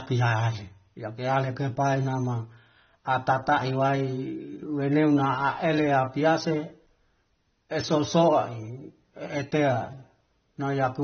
zajihahali, yake ale ke pai nama akata iwai wenau na aele yapiase esonsoai etea nayaku